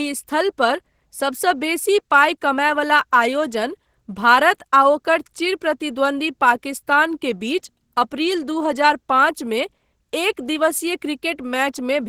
एहि स्थल पर सबसँ बेसी पाइ कमायवला आयोजन, भारत आ ओकर चिर प्रतिद्वंद्वी पाकिस्तान के बीच अप्रैल दू हजार पाँचमे एक दिवसीय क्रिकेट मैचमे